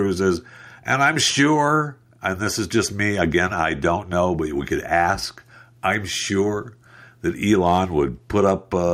cruises. And I'm sure, and this is just me, again, I don't know, but we could ask. I'm sure that Elon would put up, uh,